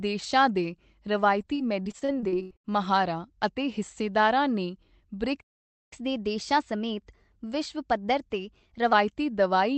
ਦੇਸ਼ਾਂ ਦੇ ਰਵਾਇਤੀ ਮੈਡੀਸਨ ਦੇ ਮਾਹਰਾਂ ਅਤੇ ਹਿੱਸੇਦਾਰਾਂ ਨੇ ਬ੍ਰਿਕਸ ਦੇ ਦੇਸ਼ਾਂ ਸਮੇਤ ਵਿਸ਼ਵ ਪੱਧਰ ਤੇ ਰਵਾਇਤੀ ਦਵਾਈ